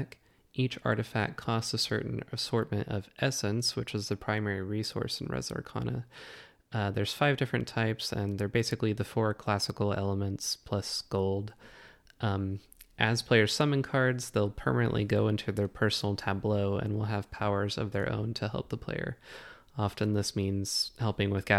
Each artifact costs a certain assortment of essence, which is the primary resource in Res Arcana. Uh, there's five different types, and they're basically the four classical elements plus gold. Um, as players summon cards, they'll permanently go into their personal tableau and will have powers of their own to help the player. Often, this means helping with